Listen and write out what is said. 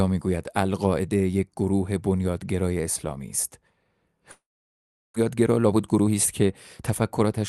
میگوید القاعده یک گروه بنیادگرای اسلامی است. بنیادگرا لابد گروهی است که تفکراتش